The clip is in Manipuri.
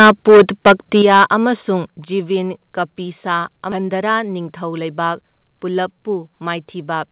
ꯄꯨꯗ ꯄꯛꯇꯤꯌꯥ ꯑꯃꯁꯨꯡ ꯖꯤꯕꯤꯟ ꯀꯄꯤꯁꯥ ꯒꯟꯙꯥꯔꯥ ꯅꯤꯡꯊꯧ ꯂꯩꯕꯥꯛ ꯄꯨꯂꯞꯄꯨ ꯃꯥꯏꯊꯤꯕ